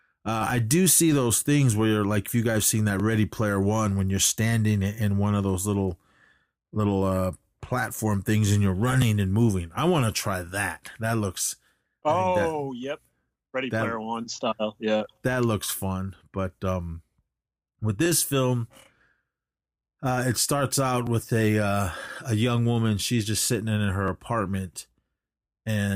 Uh, I do see those things where you're like, if you guys seen that Ready Player One, when you're standing in one of those little, little uh, platform things, and you're running and moving. I want to try that. That looks. Oh that, yep, Ready that, Player One style. Yeah, that looks fun. But um, with this film, uh, it starts out with a uh, a young woman. She's just sitting in her apartment